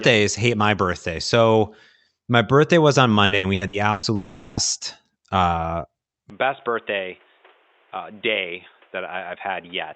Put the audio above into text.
birthdays. Yeah. Hate my birthday. So my birthday was on Monday, and we had the absolute best uh, best birthday uh, day that I, have had yet.